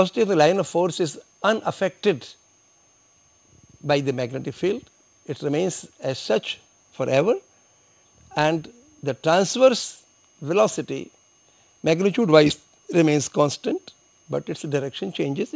velocity of the line of force is unaffected by the magnetic field. It remains as such forever and the transverse velocity magnitude wise remains constant, but its direction changes,